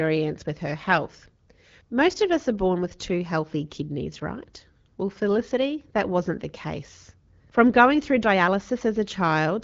experience with her health. Most of us are born with two healthy kidneys, right? Well, Felicity, that wasn't the case. From going through dialysis as a child